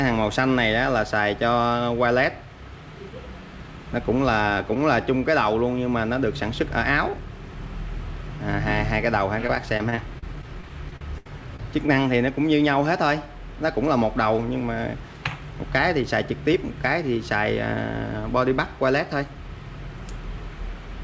hàng màu xanh này đó là xài cho wireless nó cũng là cũng là chung cái đầu luôn nhưng mà nó được sản xuất ở Áo à, hai, hai cái đầu hai các bác xem ha chức năng thì nó cũng như nhau hết thôi nó cũng là một đầu nhưng mà một cái thì xài trực tiếp một cái thì xài à, body bắt wireless thôi